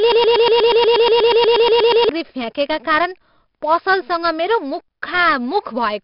सामग्री फ्याँकेका कारण पसलसँग मेरो मुखामुख भएको